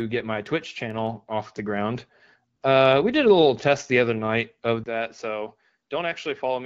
get my Twitch channel off the ground. Uh, we did a little test the other night of that, so don't actually follow me